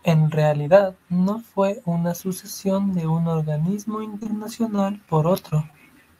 En realidad no fue una sucesión de un organismo internacional por otro.